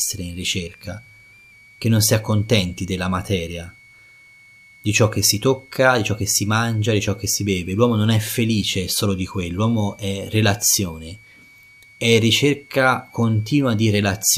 essere in ricerca, che non si accontenti della materia, di ciò che si tocca, di ciò che si mangia, di ciò che si beve. L'uomo non è felice solo di quello, l'uomo è relazione, è ricerca continua di relazione